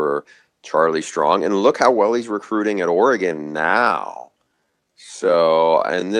for Charlie Strong. And look how well he's recruiting at Oregon now. So, and